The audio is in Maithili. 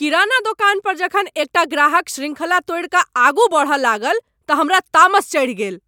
किराना दोकान परजखन एकटा ग्राहक श्रृंखला तोड़ि कऽ आगू बढ़य लागल तऽ हमरा तामस चढ़ि गेल।